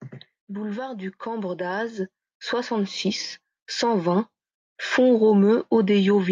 Boulevard du Cambre d'Aze, soixante-six, cent vingt Font-Romeu-Odeillo-Via